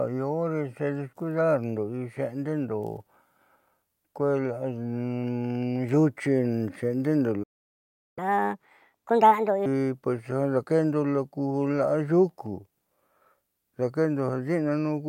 io descuidarndo in xe'endeendo kuee la'a yuuchi xe'endeendo la'a kunda'ando y pues daakeendo la'a yuku daake'eendo di'inanuun